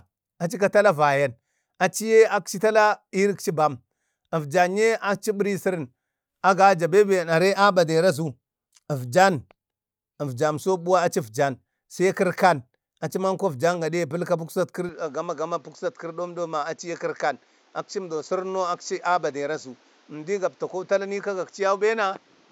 acika tala vayan aci ye tala irikchi bam efjanye akci ɓari sarən, agaja are a baderi azu efjan, afjamso ɓuwa aci afjan, sai kərkan acimanko afjan gaɗaye palka palka, puksa tkari, gamagama puksatkori gama ɗomma. Achiye karken, akchimdo sərən a baderi azu, əmdi gaptakou tala nikagak ci you bena